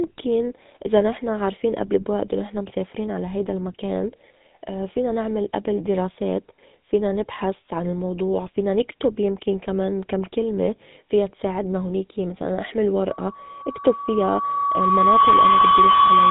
ومُمكن إذا نحن عارفين أبل بوئت إنّو نحن مسافرين على هيدا المكان فينا نعمل أبل دراسات فينا نبحس عن الموضوع، فينا نكتُب يمكن كمان كم كلمة فيا تسعدنا هونيك مسلاً أنا إحمل ورئة أكتُب فيا المناطئ الّي أنا بدّي روح